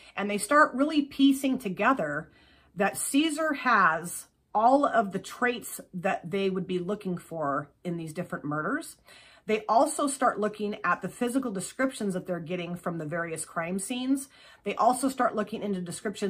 and they start really piecing together that Caesar has all of the traits that they would be looking for in these different murders. They also start looking at the physical descriptions that they're getting from the various crime scenes. They also start looking into descriptions